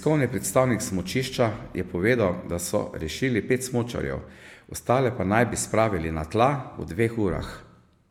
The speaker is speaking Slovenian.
Tiskovni predstavnik smučišča je povedal, da so rešili pet smučarjev, ostale pa naj bi spravili na tla v dveh urah.